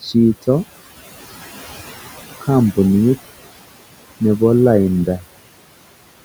chito kompuniit nebo lainda